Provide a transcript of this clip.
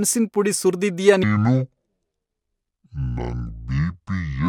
ಮೆಣ್ಸಿನ್ ಪುಡಿ ಸುರ್ದಿದ್ಯಾ ನೀನು! ನಂಗ್ ಬಿಪಿ